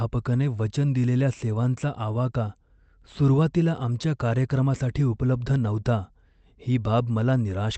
व्यवस्थापकाने वचन दिलेल्या सेवांचा आवाका सुरुवातीला आमच्या कार्यक्रमासाठी उपलब्ध नव्हता, ही बाब मला निराश